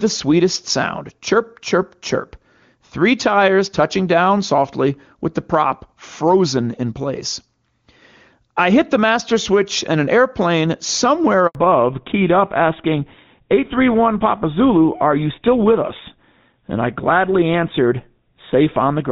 the sweetest sound chirp, chirp, chirp three tires touching down softly with the prop frozen in place. I hit the master switch and an airplane somewhere above keyed up asking, "A A31 Papa Zulu, are you still with us? And I gladly answered, safe on the